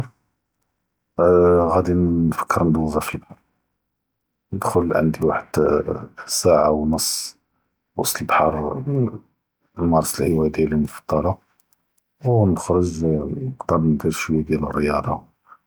ג’אדי נפק’ר נדרוזה פשי, נדרחל וואחד שעה ונוס פוסת אלבח’ר, אלמרסה יעקעד ילמ פ טארה, ו נ’כרוג נבקא נדר שוי ריاضة